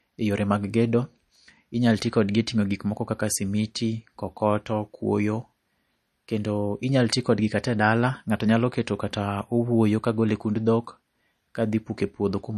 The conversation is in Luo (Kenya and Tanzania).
yore mag gedo . Inyal tii kodgi e ting'o gik moko kaka simiti, kokoto, kwoyo kendo inyal tii kodgi kata e dala ng'ato nyalo keto kata owuoyo kogol e kund dhok kodhi puke puodho